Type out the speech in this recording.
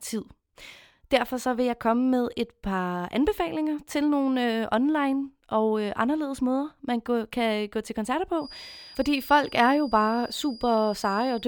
tid. Derfor så vil jeg komme med et par anbefalinger til nogle øh, online og øh, anderledes måder, man gå, kan gå til koncerter på. Fordi folk er jo bare super seje og